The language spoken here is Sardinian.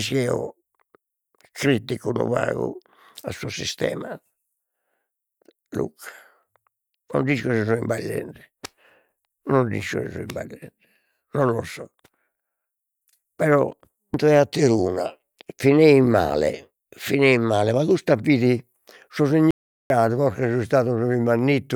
est chi eo critico unu pagu a sos sistemas non nd'isco si so isbagliende, non nd'isco si so isbagliende, non lo so, però atter'una chi neit male fineit male ma custa fit su significadu, posca chi so istadu su pius mannittu,